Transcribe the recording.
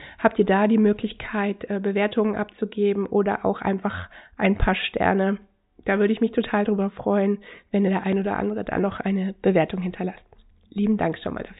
habt ihr da die Möglichkeit, äh, Bewertungen abzugeben oder auch einfach ein paar Sterne. Da würde ich mich total drüber freuen, wenn der ein oder andere da noch eine Bewertung hinterlasst. Lieben Dank schon mal dafür.